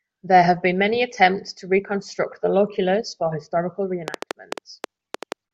There have been many attempts to reconstruct the loculus for historical reenactment.